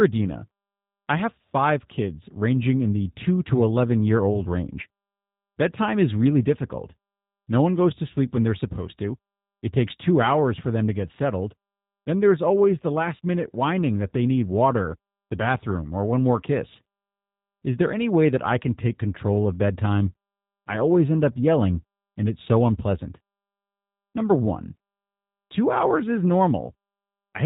Adina, I have five kids ranging in the 2 to 11 year old range. Bedtime is really difficult. No one goes to sleep when they're supposed to. It takes two hours for them to get settled. Then there's always the last minute whining that they need water, the bathroom, or one more kiss. Is there any way that I can take control of bedtime? I always end up yelling, and it's so unpleasant. Number one, two hours is normal. I